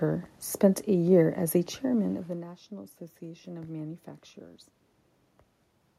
spent a year as Chairman of the National Association of Manufacturers.